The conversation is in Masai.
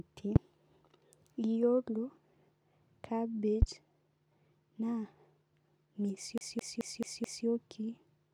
iyolo kabej na misioki